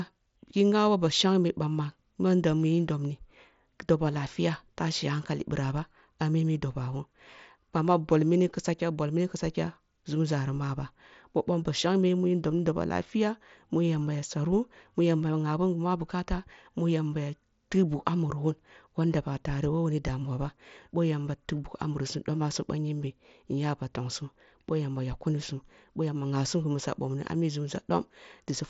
ki nghabo ba shangme bamma munda mun dobni dobo lafiya tashe hankali birah ba a mimi dobawun amma bol mini ki sake bol mini ki sake zumza rim aba wa bom bashagme mu yin dob dobo llafiya mu yamba ya sarwun, mu yamba ya nghawun gi nwa bukata, mu yamba ya tigh bugh a muri wun wand aba tareh who wani damuwa ba boh yamba tigh bugu a murisum domasum ba nyib inya ba yonsum ɓoh yamba yakkunisum ɓoh yamba ghyabisum gimi suya bomni ah mi nzumza domb disu